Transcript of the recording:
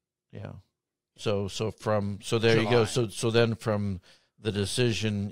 Yeah. So so from so there July. you go. So so then from the decision